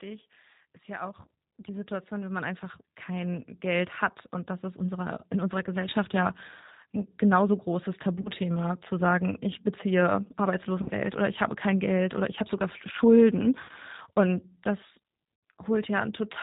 ist ja auch die Situation, wenn man einfach kein Geld hat. Und das ist unserer, in unserer Gesellschaft ja ein genauso großes Tabuthema, zu sagen, ich beziehe Arbeitslosengeld oder ich habe kein Geld oder ich habe sogar Schulden. Und das holt ja einen